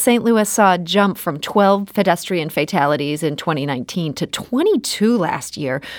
St. Louis saw a jump from 12 pedestrian fatalities in 2019 to 22 last year,